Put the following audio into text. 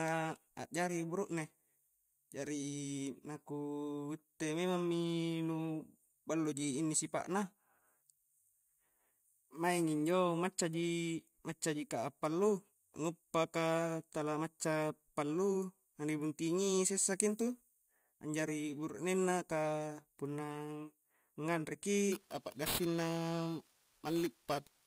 punna a'jari i burukne, jari na ku utte memamng mi nu ballo ji inni sipa'na, maing injo macca ji-macca ji ka a'pallu nguppa ka tala macca a'pallu naa ni buntingi sessaki intu anjari buruknenna ka punna nganreng ki apa gassing na malli